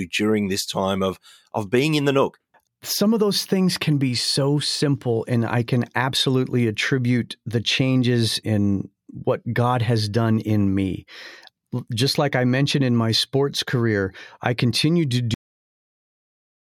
during this time of, of being in the Nook? Some of those things can be so simple, and I can absolutely attribute the changes in what God has done in me just like I mentioned in my sports career, I continued to do video